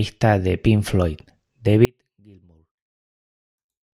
de Pink Floyd, David